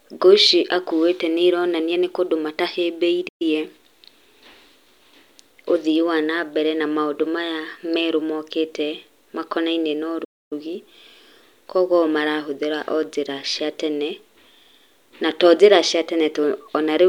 ngũũ ici akuĩte nĩironania nĩ kũndũ matahĩmbĩirie ũthii wa nambere na maũndũ maya merũ mokĩte makonainie na ũrugi kwogo o marahũthĩra o njĩra cia tene na to njĩra cia tene to ona rĩu